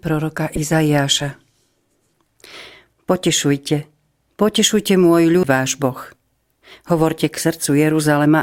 proroka Izaiáša. Potešujte, potešujte môj ľud, váš Boh. Hovorte k srdcu Jeruzalema